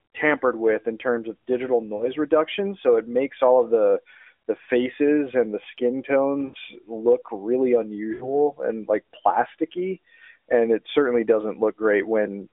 tampered with in terms of digital noise reduction, so it makes all of the the faces and the skin tones look really unusual and like plasticky and it certainly doesn't look great when